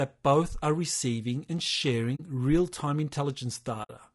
that both are receiving and sharing real time intelligence data.